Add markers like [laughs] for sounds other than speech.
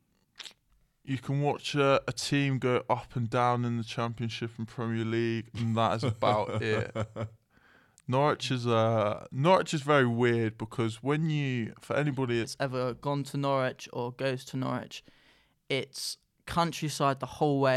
You can watch a, a team go up and down in the Championship and Premier League, and that is about it. [laughs] Norwich is a uh, Norwich is very weird because when you for anybody that's ever gone to Norwich or goes to Norwich, it's countryside the whole